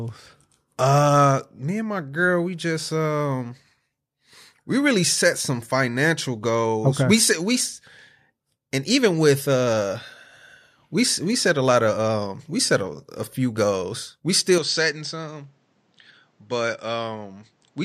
goals? Uh, me and my girl, we just um, we really set some financial goals. Okay. We set we, and even with uh, we we set a lot of um, we set a, a few goals. We still setting some, but um, we